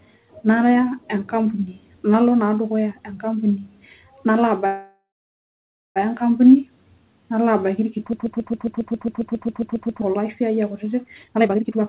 naya enkampuni, nalo na dukuya enkampuni nalo abaya enkampuni nalo abaki irkituak laisiayiak kutitik nalo abaki irkituak